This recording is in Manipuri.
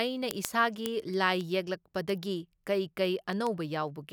ꯑꯩꯅ ꯏꯁꯥꯒꯤ ꯂꯥꯏ ꯌꯦꯛꯂꯛꯄꯗꯒꯤ ꯀꯩ ꯀꯩ ꯑꯅꯧꯕ ꯌꯥꯎꯕꯒꯦ?